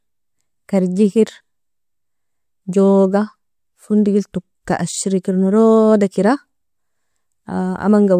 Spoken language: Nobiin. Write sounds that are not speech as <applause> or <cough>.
karjikir joga fondigil toka ashirikir noroda kera, <hesitation> amanga